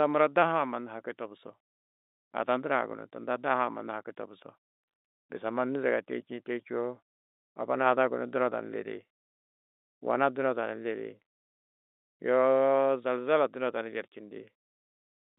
mura daha-ã mannu haki tobusú, ada ndurã gunú tunda daha-ã mannu haki tobusú, busamma nû zaga teî čîĩ teî čûwo, obona ada gunú, dunada ni lidi, wana dunada ni lidi, yoo zalzala dunada ni yerčindi,